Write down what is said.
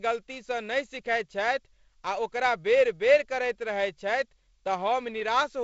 गलतीसँ नहि सीखैत छथि आ ओकरा बेर बेर करैत रहैत छथि तऽ हम निराश